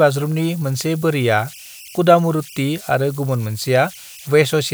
दैबाज्रुमनि मोनसे बोरिया कुदामुरुट्टी आरो गुबुन मोनसेया वेच'चिरा।